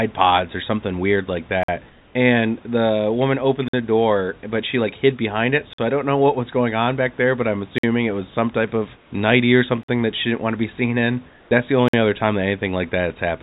Pods or something weird like that and the woman opened the door, but she like hid behind it. So I don't know what was going on back there, but I'm assuming it was some type of nighty or something that she didn't want to be seen in. That's the only other time that anything like that has happened.